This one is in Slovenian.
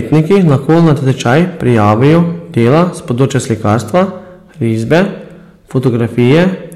Umetniki lahko na natečaj prijavijo dela s področij slikarstva, risbe, fotografije,